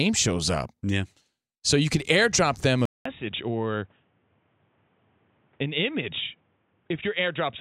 name shows up. Yeah. So you could airdrop them a message or an image if your airdrop's